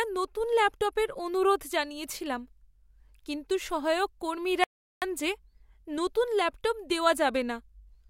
নতুন ল্যাপটপের অনুরোধ জানিয়েছিলাম কিন্তু সহায়ক কর্মীরা যে নতুন ল্যাপটপ দেওয়া যাবে না।